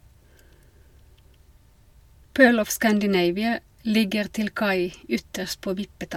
"Pearl of Scandinavia" ligger til kai ytterst på Vippetangen.